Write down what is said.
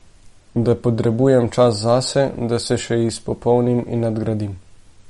Da potrebujem čas zase, da se še izpopolnim in nadgradim.